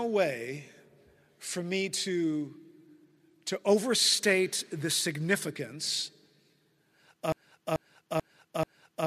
way for me to, to overstate the significance